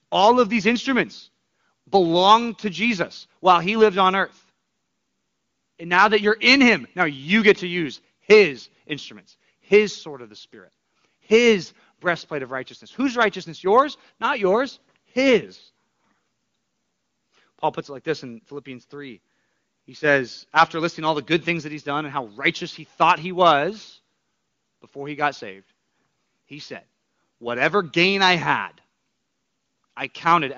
all of these instruments belong to Jesus while he lived on earth. And now that you're in him, now you get to use his instruments, his sword of the Spirit, his breastplate of righteousness. Whose righteousness? Yours? Not yours, his. Paul puts it like this in Philippians 3. He says, after listing all the good things that he's done and how righteous he thought he was before he got saved, he said, Whatever gain I had, I counted